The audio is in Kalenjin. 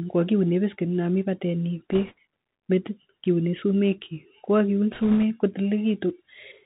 kwakiune beskenit nami batet nyi beek metit kiune sumeek kyik. Kokakeun sumeek kotililitu